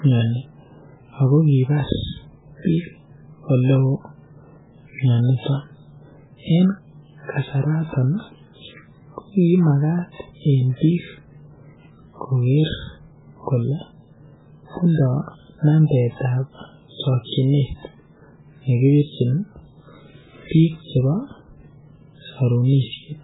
miyoni ako kibar biik ole oo miyoniton eng' kasaratan komakat en biik koker kole tindoi nambetab chokchinet nekipirchin biik chebo sorunishet